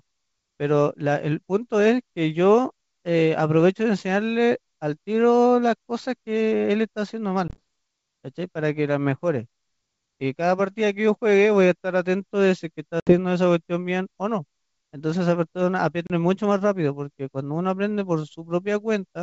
Pero la, el punto es que yo eh, aprovecho de enseñarle al tiro las cosas que él está haciendo mal, ¿cachai? Para que las mejore. Y cada partida que yo juegue voy a estar atento de si es que está haciendo esa cuestión bien o no. Entonces esa persona aprende mucho más rápido porque cuando uno aprende por su propia cuenta,